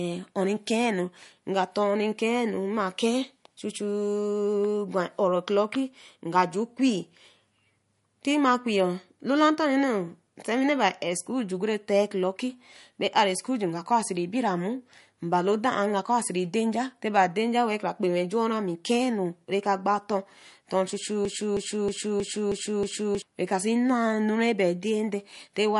neeh õw re keenu nga tor on keenu wi ma keeh chuchu-u oh gwa ũro clocki we nga ju que tema qũe a lolator-ue ovari nse wine habra ɛh school ju kru otaa-clocki be ãe school ju nga kɔ̃ asi-si bira moo mbalo doraa asi-i de nja tenah dee nja wel wekua kpenqel ju ũr ra mi keenu we ga gba tor tor chuchu-u reka sẽ naa ɛnu rebi edii nden tewa